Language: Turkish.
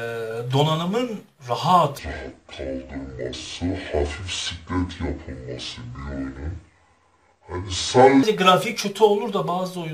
donanımın rahat rahat kaldırması, hafif siklet yapılması bir oyunun. Hani sadece grafik kötü olur da bazı